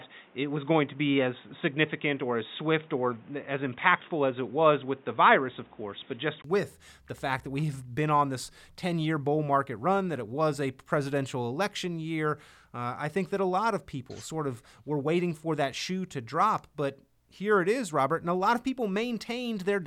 it was going to be as significant or as swift or as impactful as it was with the virus, of course, but just with the fact that we have been on this 10-year bull market run, that it was a presidential election year. Uh, I think that a lot of people sort of were waiting for that shoe to drop, but here it is, Robert. And a lot of people maintained their